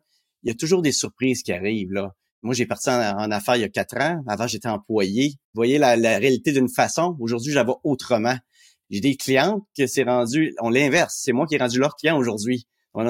Il y a toujours des surprises qui arrivent, là. Moi, j'ai parti en, affaires il y a quatre ans. Avant, j'étais employé. Vous voyez la, réalité d'une façon. Aujourd'hui, j'avais autrement. J'ai des clientes que c'est rendu, on l'inverse. C'est moi qui ai rendu leur client aujourd'hui. On